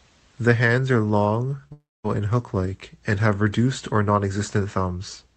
The hands are long, and hook-like, and have reduced or non-existent thumbs.